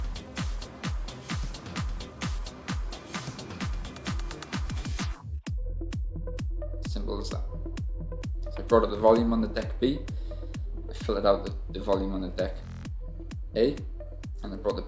simple as that. So I brought up the volume on the deck B, I filled out the, the volume on the deck A, and I brought the